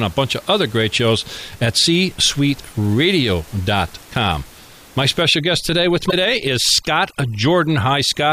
a bunch of other great shows at csuiteradio.com. My special guest today with today is Scott Jordan. Hi, Scott.